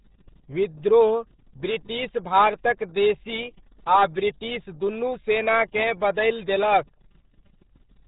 विद्रोह ब्रिटिश भारतक देशी आ ब्रिटिश दुनू सेनाकेँ बदलि देलक।